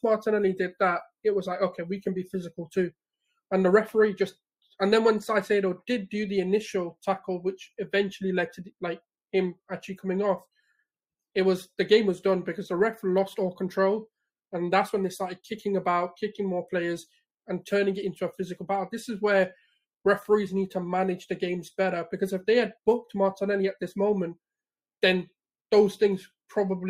Martinelli did that, it was like okay, we can be physical too, and the referee just and then when Caicedo did do the initial tackle, which eventually led to like him actually coming off, it was the game was done because the ref lost all control, and that's when they started kicking about, kicking more players, and turning it into a physical battle. This is where referees need to manage the games better because if they had booked Martinelli at this moment, then those things probably